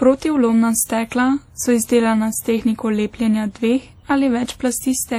Protivlomna stekla so izdelana s tehniko lepljenja dveh ali več plasti